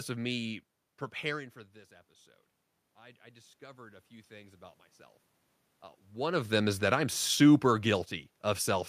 of me preparing for this episode, I, I discovered a few things about myself. Uh, one of them is that I'm super guilty of self